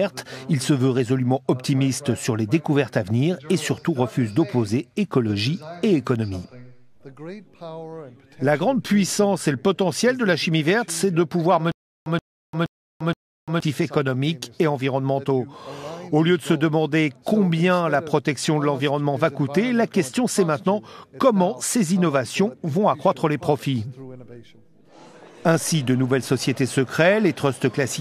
verte. Il se veut résolument optimiste sur les découvertes à venir et surtout refuse d'opposer écologie et économie. La grande puissance et le potentiel de la chimie verte, c'est de pouvoir mener objectifs économiques et environnementaux. Au lieu de se demander combien la protection de l'environnement va coûter, la question c'est maintenant comment ces innovations vont accroître les profits. Ainsi, de nouvelles sociétés se les trusts classiques